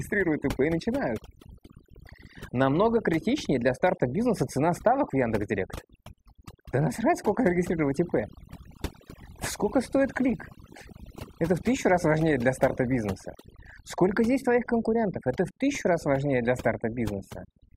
регистрируют ИП и начинают. Намного критичнее для старта бизнеса цена ставок в Яндекс.Директ. Да насрать, сколько регистрировать ИП. Сколько стоит клик? Это в тысячу раз важнее для старта бизнеса. Сколько здесь твоих конкурентов? Это в тысячу раз важнее для старта бизнеса.